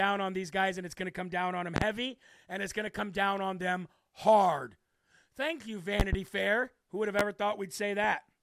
down on these guys and it's going to come down on them heavy and it's going to come down on them hard. Thank you, Vanity Fair. Who would have ever thought we'd say that?